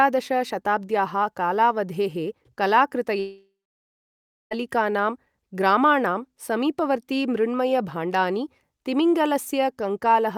अष्टादश शताब्द्याः कालावधेः कलाकृतयः, मध्यमकालिकानां ग्रामाणां समीपवर्तिमृण्मयभाण्डानि, तिमिङ्गलस्य कङ्कालः